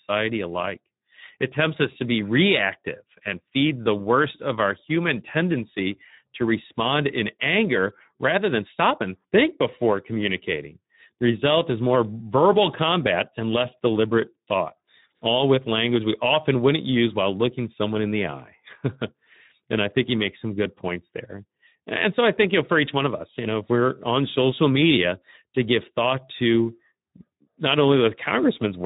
society alike. It tempts us to be reactive and feeds the worst of our human tendency to respond in anger rather than stop and think before communicating. The result is more verbal combat and less deliberate thought, all with language we often wouldn't use while looking someone in the eye. and I think he makes some good points there. And so I think, you know, for each one of us, you know, if we're on social media to give thought to not only those congressman's